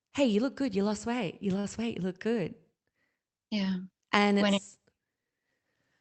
hey, you look good, you lost weight, you lost weight, you look good. Yeah. And when it's, it-